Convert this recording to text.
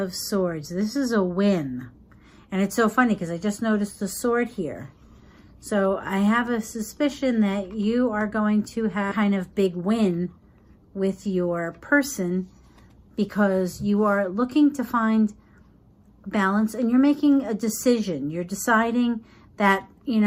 Swords. This is a win. And it's so funny because I just noticed the sword here. So I have a suspicion that you are going to have kind of big win with your person because you are looking to find balance and you're making a decision. You're deciding that you